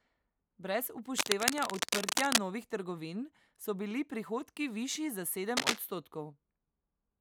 Brez upoštevanja odprtja novih trgovin so bili prihodki višji za sedem odstotkov.